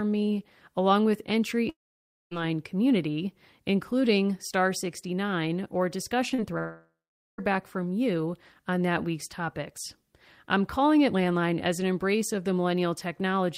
me, along with entry landline community, including Star 69 or discussion threads back from you on that week's topics. I'm calling it Landline as an embrace of the millennial technology,